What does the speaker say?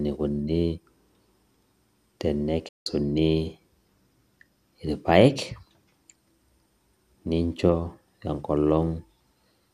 enikuni tenekesuni rpaek nincho enkolong